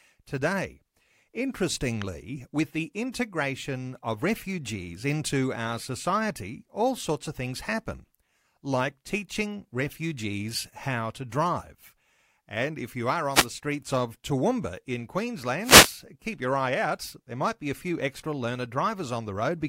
today. Interestingly, with the integration of refugees into our society, all sorts of things happen, like teaching refugees how to drive. And if you are on the streets of Toowoomba in Queensland, keep your eye out. There might be a few extra learner drivers on the road